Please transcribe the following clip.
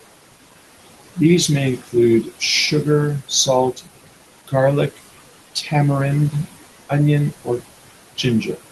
These may include sugar, salt, garlic, tamarind, onion or ginger.